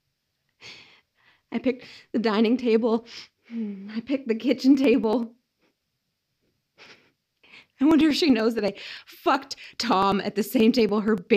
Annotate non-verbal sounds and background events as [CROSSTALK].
I picked the dining table Hmm. I picked the kitchen table. [LAUGHS] I wonder if she knows that I fucked Tom at the same table her